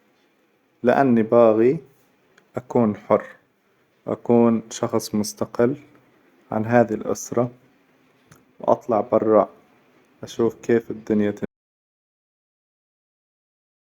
لأني باغي أكون حر، أكون شخص مستقل عن هذي الأسرة، وأطلع برة أشوف كيف الدنيا تمشي؟